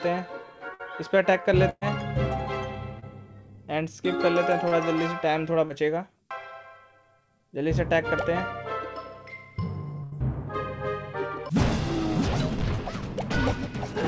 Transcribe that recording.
हैं इस पर अटैक कर लेते हैं एंड स्किप कर लेते हैं थोड़ा जल्दी से टाइम थोड़ा बचेगा जल्दी से अटैक करते हैं